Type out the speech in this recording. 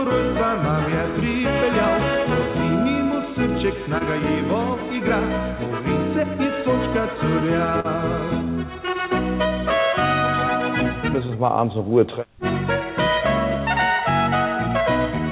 rojstva nam je pripeljal. Zimi mu srček nagajivo igra, novice iz sočka curjal. müssen uns mal abends in Ruhe treffen.